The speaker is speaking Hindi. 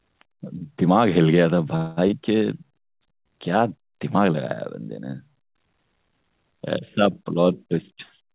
दिमाग हिल गया था भाई के क्या दिमाग लगाया बंदे ने ऐसा प्लॉट ट्विस्ट